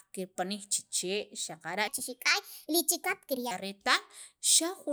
kirpanij che chee' xaqara' che xik'a'y li chikap kirya' retaal xa